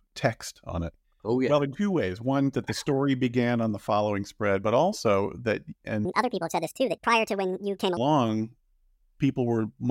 text on it. Oh, yeah. Well, in two ways. One, that the story began on the following spread, but also that, and other people have said this too, that prior to when you came along, people were